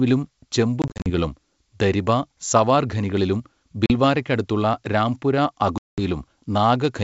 ചെമ്പുഖനികളും ദരിബ, സവാർ ഖനികളിലും ബിൽവാരയ്ക്കടുത്തുള്ള രാംപുര അഗുച്ചയിലും